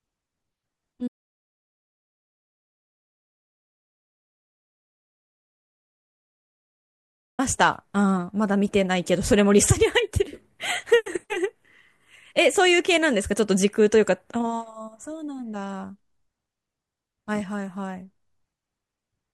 うました。うん、まだ見てないけど、それもリストに入ってる。え、そういう系なんですかちょっと時空というか。ああ、そうなんだ。はいはいはい。